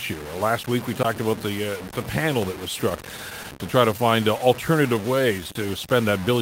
issue. Last week we talked about the uh, the panel that was struck to try to find uh, alternative ways to spend that billion